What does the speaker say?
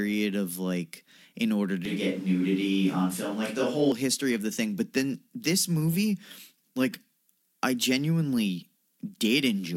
period of like in order to get nudity on film, like the whole history of the thing. But then this movie, like I genuinely did enjoy.